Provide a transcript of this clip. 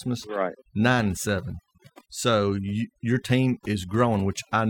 Christmas, right, nine and seven. So you, your team is growing, which I